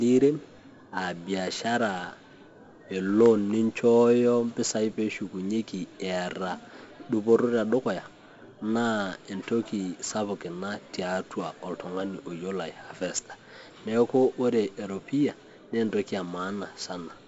liirem aa biashara e lon ninchooyo mpisai peeshukunyieki eeta dupoto tedukuya naa entoki sapuk ina tiatua oltung'ani oyiolo aihavester neeku ore eropiyia naa entoki e maana sana